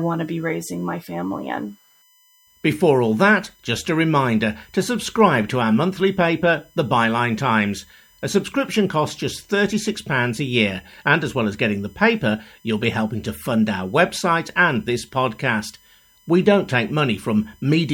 want to be raising my family in. Before all that, just a reminder to subscribe to our monthly paper, The Byline Times. A subscription costs just £36 a year, and as well as getting the paper, you'll be helping to fund our website and this podcast. We don't take money from media